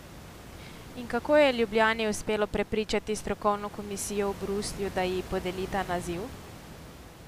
In kako je Ljubljani uspelo prepričati strokovno komisijo v Bruslju, da ji podeli ta naziv?